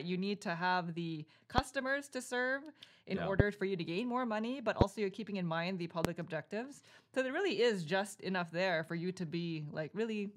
you need to have the customers to serve in yeah. order for you to gain more money, but also you're keeping in mind the public objectives. So there really is just enough there for you to be like really,